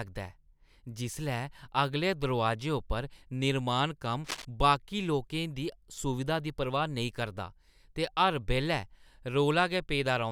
लगदा ऐ जिसलै अगले दरोआजे उप्पर निर्माण कम्म बाकी लोकें दी सुवधा दी परवाह् नेईं करदा ते हर बेल्लै रौला गै पेदा